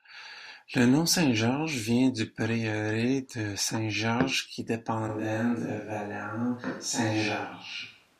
Le nom saint-Georges vient du prieuré de st-Georges qui dépendait de Vallant-Saint-Georges.